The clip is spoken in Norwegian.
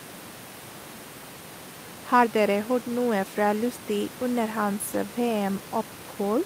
- Har dere hørt noe fra Lustü under hans VM-opphold?